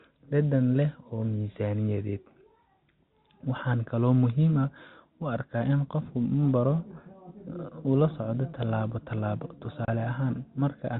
dhadhan leh oo miisaaniyadeed. Waxaan kaloo muhiim u arkaa in qofka la barayo uu la socdo tallaabo tallaabo: tusaale ahaan, marka la